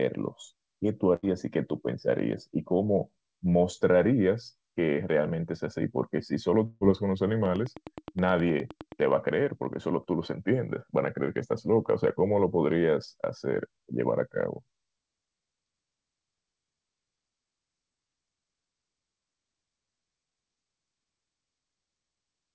entenderlos, qué tú harías y qué tú pensarías y cómo mostrarías que realmente es así, porque si solo hablas con los animales, nadie te va a creer, porque solo tú los entiendes, van a creer que estás loca, o sea, ¿cómo lo podrías hacer, llevar a cabo?